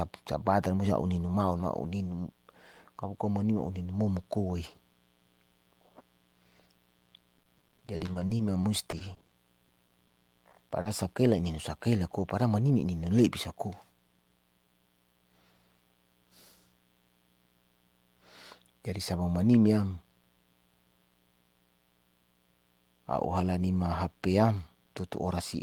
sabanta musi a'u ninu maon mao mauninu kapoko manima a'u ninu momo koa eeh. jadi manima musti, padahal sakela ininu sakela ko padahal manime inin manle'e bisa koa jadi saba manimeyam a'u halanima hpyam tutu orasi